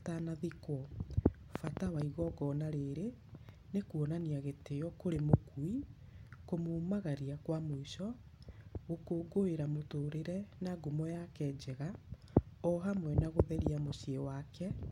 atanathikwo. Bata wa igongiona rĩrĩ, nĩ kuonania gĩtĩo kũrĩ mũkui, kũmumagaria kwa mũico, gũkũngũĩra mũtũrĩre na ngumo yake njega, o hamwe na gũtheria mũciĩ wake